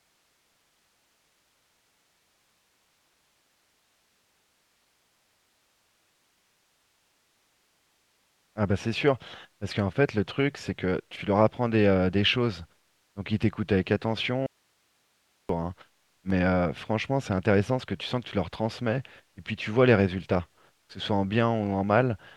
Ah bah c'est sûr, parce qu'en fait, le truc, c'est que tu leur apprends des, euh, des choses. Donc ils t'écoutent avec attention, hein. Mais euh, franchement, c'est intéressant parce que tu sens que tu leur transmets et puis tu vois les résultats, que ce soit en bien ou en mal.